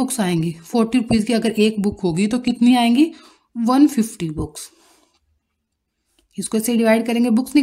books आएंगी forty rupees की अगर एक बुक होगी तो कितनी आएंगी वन फिफ्टी बुक्स इसको से डिवाइड करेंगे बुक्स